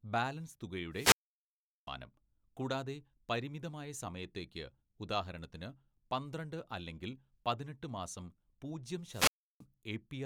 Balance തുകയുടെ ശതമാനം. കൂടാതെ പരിമിതമായ സമയത്തേക്ക് ഉദാഹരണത്തിന്, പന്ത്രണ്ട് അല്ലെങ്കില്‍ പതിനെട്ട് മാസം പൂജ്യം എപിആർ